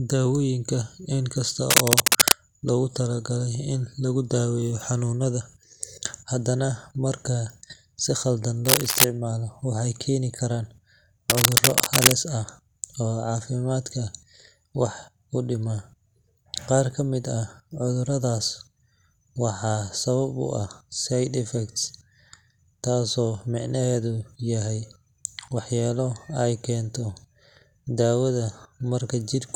Daawooyinka, inkasta oo loogu talagalay in lagu daaweeyo xanuunada, haddana marka si khaldan loo isticmaalo waxay keeni karaan cudurro halis ah oo caafimaadka wax u dhima. Qaar ka mid ah cudurradaas waxaa sabab u ah side effects, taasoo micnaheedu yahay waxyeelo ay keento daawadu marka jidhku